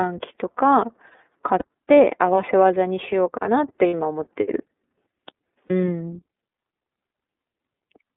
顔器とか買て合わせ技にしようかなって今思ってる。うん。